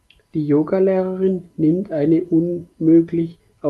Die Yoga-Lehrerin nimmt eine unmöglich